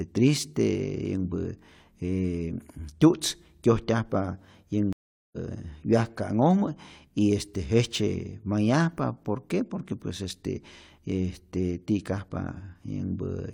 triste, yänhpä je tyu'tz kyojtyajpa yänhpä wyajka'nhojmä y este jejtzye mayajpa por que por que pues este este ti'kajpa yänhpä